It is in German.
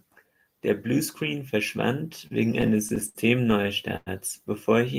Der Bluescreen verschwand wegen eines Systemneustarts, bevor ich